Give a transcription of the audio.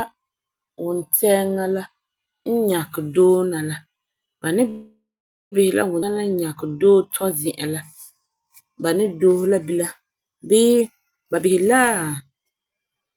wuntɛɛŋa la n nyakɛ dɔɔ na la ba ni behɛ la la n nyɛ dɔɔ tɔ zi'an la ba ni doose la bilam bee ba beheri la